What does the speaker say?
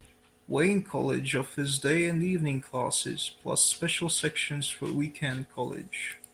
Wayne College offers day and evening classes, plus special sections for Weekend College.